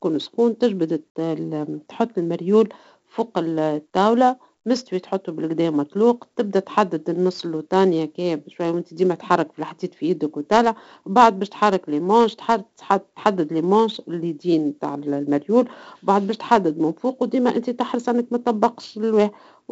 يكون سخون ، تجبد تحط المريول فوق الطاولة ، مستوي تحطو بالقدا مطلوق ، تبدى تحدد النص لوطاني هكايا ديما تحرك الحديد في يدك وطالع ، ومن بعد باش تحرك لي مونش تحدد لي مونش اليدين نتااع المريول ، ومن بعد باش تحدد من فوقو ديما أنت تحرص متطبقش الواحد ، ومن